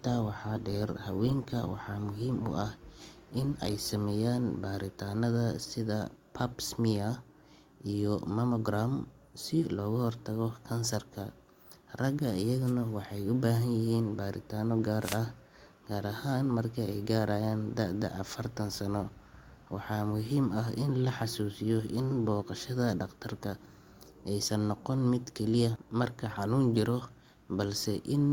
Intaa waxaa dheer, haweenka waxaa muhiim u ah in ay sameeyaan baaritaanada sida pap smear iyo mammogram si looga hortago kansarka. Ragga iyaguna waxay u baahan yihiin baaritaano gaar ah gaar ahaan marka ay gaaraan da’da afartan sano. Waxaa muhiim ah in la is xasuusiyo in booqashada dhakhtarka aysan noqon mid keliya marka xanuun jiro, balse in